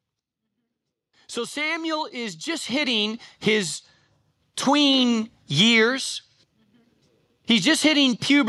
So Samuel is just hitting his tween years. He's just hitting puberty,